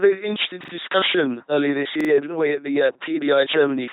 an interesting discussion earlier this year, didn't we, at the uh, PDI Germany